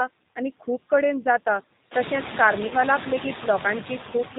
आनी खूब कडेन जाता तशेंच कार्निवलाक लेगीत लोकांची खूब